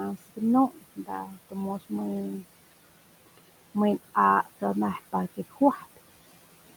mas ganunda tomos me nat nda nep ke gajuyp